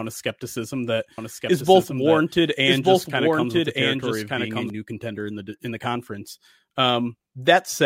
of skepticism that is both warranted and just kind of comes with the territory of being a new contender in the in the conference. Um, that